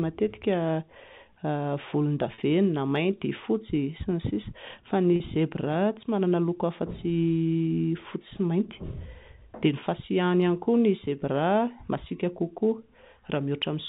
matetika volon-davenona, mainty, fotsy, sns, fa ny zebra tsy manana loko afa-tsy fotsy sy mainty. Dia ny fahasiahany ihany koa ny zebra masiaka kokoa raha miohatra amin'ny